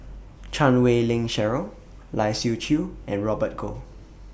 Chan Wei Ling Cheryl Lai Siu Chiu and Robert Goh